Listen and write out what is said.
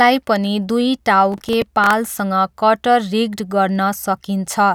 पनि दुई टाउके पालसँग कटर रिग्ड गर्न सकिन्छ।